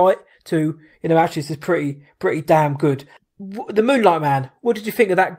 right to you know actually this is pretty pretty damn good. The Moonlight Man. What did you think of that